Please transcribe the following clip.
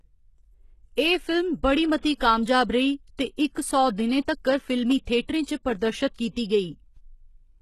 एह्‌‌ फिल्म बड़ी मती कामयाब रेही ते इक सौ दिनें तक्कर फिल्मी थेटरें च प्रदर्शत कीती गेई।